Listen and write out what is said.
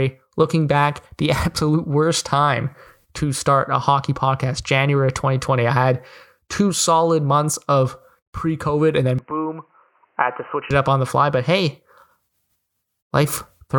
looking back, the absolute worst time to start a hockey podcast, January 2020. I had two solid months of pre COVID, and then boom, I had to switch it up on the fly. But hey, life